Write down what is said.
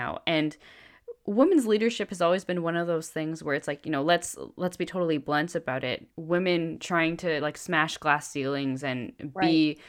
now and women's leadership has always been one of those things where it's like you know let's let's be totally blunt about it women trying to like smash glass ceilings and right. be